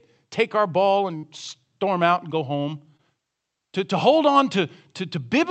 take our ball, and storm out and go home to, to hold on to, to, to biblical